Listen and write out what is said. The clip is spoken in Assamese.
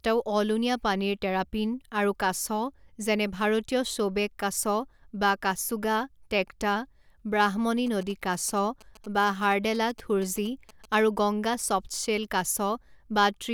অলুণীয়া পানীৰ টেৰাপিন আৰু কাছ যেনে ভাৰতীয় শ্ব'বেক কাছ বা কাচুগা টেকটা ব্ৰাহ্মণী নদী কাছ বা হাৰডেলা থুৰজি আৰু গংগা চফ্টশ্বেল কাছ বা